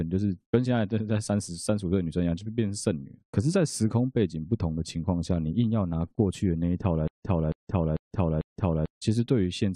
能就是跟现在在三十三、十五岁女生一样，就会变成剩女。可是，在时空背景不同的情况下，你硬要拿过去的那一套来其实对于现